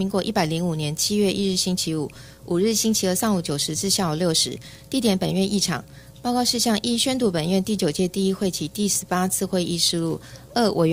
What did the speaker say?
民国一百零五年七月一日星期五五日星期二上午九时至下午六时，地点：本院议场。报告事项一：宣读本院第九届第一会期第十八次会议事录。二委